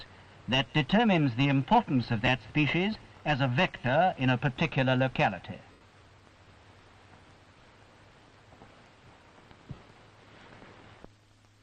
that determines the importance of that species as a vector in a particular locality.